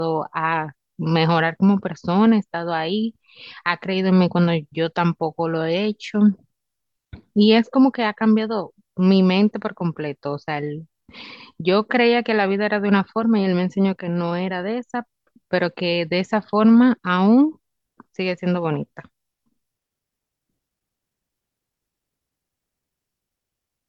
a mejorar como persona, ha estado ahí, ha creído en mí cuando yo tampoco lo he hecho y es como que ha cambiado mi mente por completo. O sea, él yo creía que la vida era de una forma y él me enseñó que no era de esa, pero que de esa forma aún sigue siendo bonita.